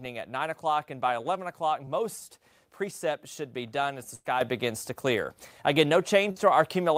evening at 9 o'clock and by 11 o'clock. Most precip should be done as the sky begins to clear. Again, no change to our accumulation